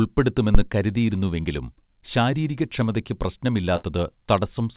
ഉൾപ്പെടുത്തുമെന്നു കരുതിയിരുന്നുവെങ്കിലും ശാരീരിക ക്ഷമതയ്ക്കു പ്രശ്നമില്ലാത്തത് തടസം